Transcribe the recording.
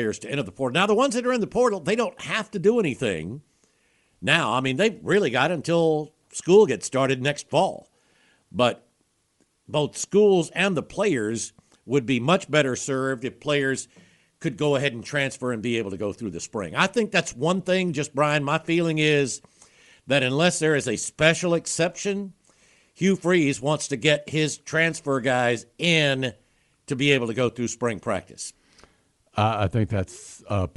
to enter the portal. Now, the ones that are in the portal, they don't have to do anything now. I mean, they've really got until school gets started next fall. But both schools and the players would be much better served if players could go ahead and transfer and be able to go through the spring. I think that's one thing, just Bryan. My feeling is that unless there is a special exception, Hugh Freeze wants to get his transfer guys in to be able to go through spring practice. I, I think that's a